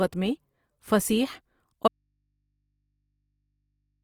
میں فصیح اور